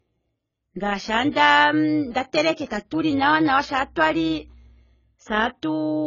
ngaye shaa ndamana oku teleka tatu li nawa nawa, shaa twali satuu